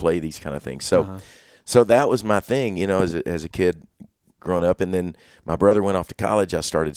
play these kind of things. So, uh-huh. so that was my thing, you know, as a, as a kid growing up. And then my brother went off to college. I started